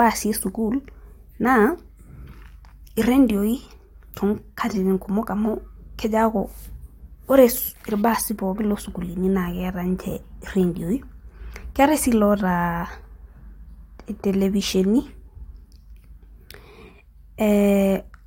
imbaasi e sukuul, naa irendioi, too nkatitin kumok amu, keaku ore ilbaasi pooki le sukuulini naa keata ninche iredioi, keatai sii loata intelevisheni, oo